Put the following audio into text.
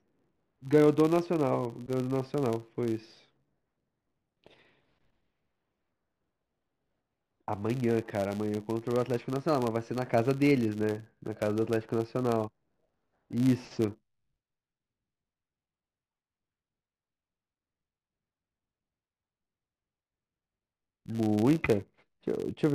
ganhou do Nacional. Ganhou do Nacional, foi isso. Amanhã, cara, amanhã contra o Atlético Nacional, mas vai ser na casa deles, né? Na casa do Atlético Nacional. Isso, muita. Deixa eu, deixa eu